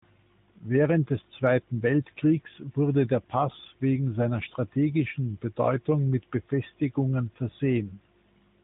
Während des Zweiten Weltkriegs wurde der Pass wegen seiner strategischen Bedeutung mit Befestigungen versehen.